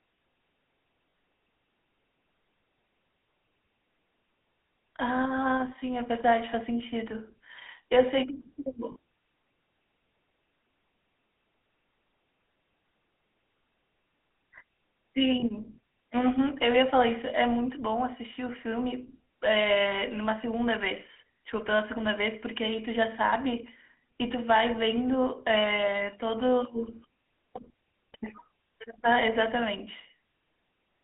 Ah, sim, é verdade, faz sentido. Eu sei que, tipo, sim, Uhum, eu ia falar isso. É muito bom assistir o filme é, numa segunda vez. Tipo, pela segunda vez, porque aí tu já sabe e tu vai vendo é, todos. Exa- Exatamente.